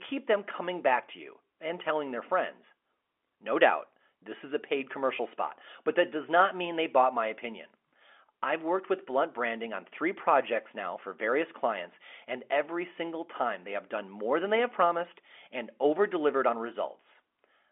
keep them coming back to you and telling their friends. No doubt, this is a paid commercial spot, but that does not mean they bought my opinion. I've worked with Blunt Branding on three projects now for various clients, and every single time they have done more than they have promised and over delivered on results.